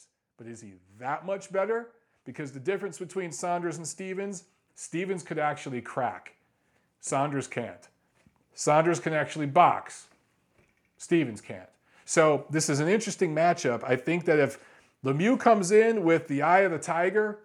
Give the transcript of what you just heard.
but is he that much better? Because the difference between Saunders and Stevens, Stevens could actually crack, Saunders can't. Saunders can actually box. Stevens can't. So this is an interesting matchup. I think that if Lemieux comes in with the eye of the tiger,